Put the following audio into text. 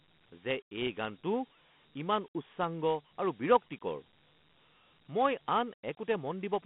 যে এই গানটো ইমান উচ্চাংগ আৰু বিৰক্তিকৰ । মই আন একোতে মন দিব